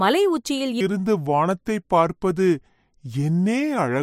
மலை உச்சியில் இருந்து வானத்தை பார்ப்பது என்னே